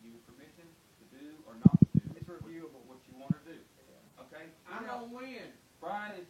give you permission to do or not to do. It's reviewable what you want to do. Okay? I don't win. Brian is,